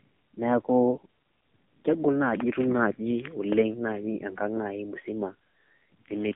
neeku kegol naaji itum naaji oleng' enkang' naaji enkang' nai musima nemetii